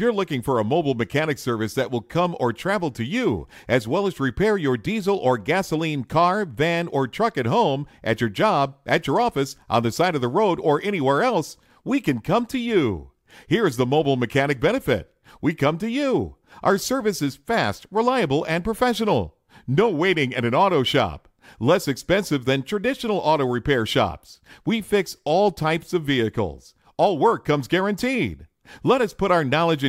you're looking for a mobile mechanic service that will come or travel to you, as well as repair your diesel or gasoline car, van, or truck at home, at your job, at your office, on the side of the road, or anywhere else, we can come to you. Here's the mobile mechanic benefit we come to you. Our service is fast, reliable, and professional. No waiting at an auto shop. Less expensive than traditional auto repair shops. We fix all types of vehicles. All work comes guaranteed. Let us put our knowledge